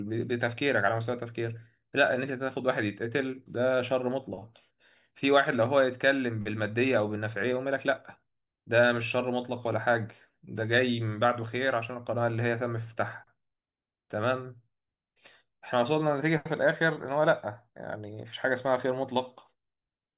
بال... بتفكيرك على مستوى التفكير لا ان انت تاخد واحد يتقتل ده شر مطلق في واحد لو هو يتكلم بالماديه او بالنفعيه يقوم لك لا ده مش شر مطلق ولا حاجه ده جاي من بعده خير عشان القناه اللي هي تم افتتاحها تمام احنا وصلنا لنتيجه في الاخر ان هو لا يعني مفيش حاجه اسمها خير مطلق